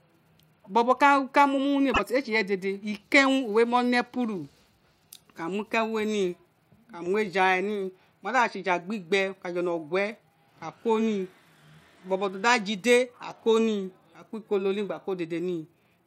bobo ka mu ra iloli ni we se ireye dede ka owun orun we ma ne iluru aka mu ikewun we ni aka nwu eja fe ni oma da se eja gbigbe oka jolo gwe wo ka ni bobo da je de aka ko ni a ka ko ikelo ni gba ko dede ni